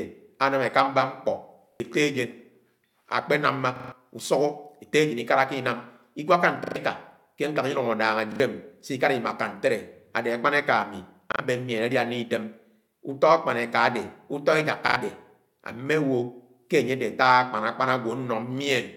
anam ekámbá ñkpo ette ajén ìkáláké ìnam. Inwáké ñtọ éká ke ñkáng ilúng ánnáng ajid sikálá ímáká ñtelẽ, àdẽ akpanéká amì àbén ñyiéñ aliañ ké idém uto éjáká adẽ ami mméwó ké anye adẽ atá ákpán-àkpán àgwo anọ nyien